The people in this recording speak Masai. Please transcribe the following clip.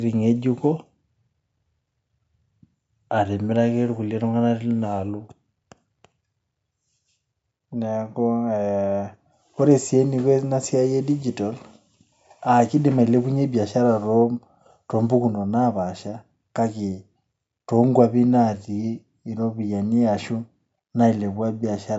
ngejuko atimiraki kulie tungana tinaalo. Neeku ee ore si eneiko ina siai e digital aah keidim ailepunye biashara too pukunot napaasha, kake too kuapi natii iropiyiani, aashu nailepua biashara,